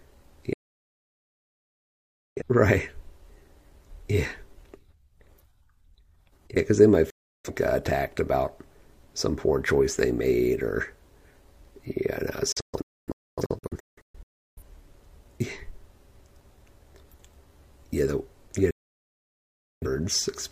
you Right. Yeah. Yeah. Because they might like uh, attacked about some poor choice they made or, yeah, no, something, something, something. Yeah. The, you have words,